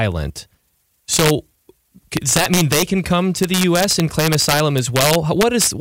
violent. So does that mean they can come to the U.S. and claim asylum as well? What is what